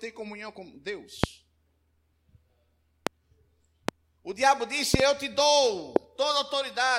tem comunhão com Deus. O diabo disse: Eu te dou toda autoridade,